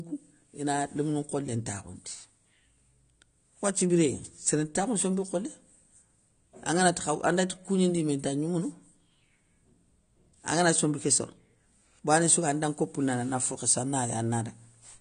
kou, ina lémounou nkholé ntakhoundi. Wathia biréyé, séré nti takhounou sombi nkholé, anganati khaw. a nda kougnindi yimé, inta gnoumounou, angana sombi ké soro, banéssou gayéy anda nkopou na ri ana fo khéssou ana réy ana daga,